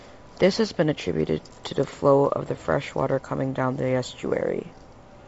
This has been attributed to the flow of the freshwater coming down the estuary.